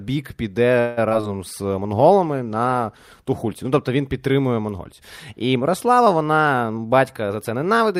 бік, піде разом з монголами на тухульці. Ну тобто він підтримує монгольців. І Мирослава, вона батька за це ненавидить,